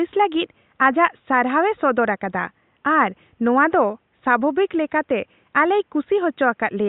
ᱞᱟᱹᱜᱤᱫ ᱟᱡᱟᱜ ᱥᱟᱨᱦᱟᱣᱮ ᱥᱚᱫᱚᱨ ᱟᱠᱟᱫᱟ ᱟᱨ ᱱᱚᱶᱟ ᱫᱚ ᱥᱟᱵᱷᱟᱵᱤᱠ ᱞᱮᱠᱟᱛᱮ ᱟᱞᱮᱭ ᱠᱩᱥᱤ ᱦᱚᱪᱚ ᱟᱠᱟᱫ ᱞᱮᱭᱟ